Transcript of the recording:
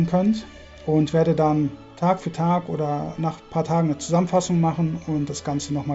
könnt und werde dann Tag für Tag oder nach ein paar Tagen eine Zusammenfassung machen und das Ganze nochmal